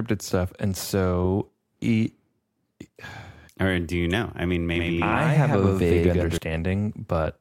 stuff. And so. E- or do you know? I mean, maybe. I have a vague understanding, but